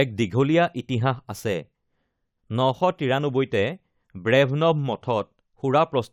এক দীঘলীয়া ইতিহাস আছে, ৯৯৩তে ব্ৰেভনভ মঠত সুৰা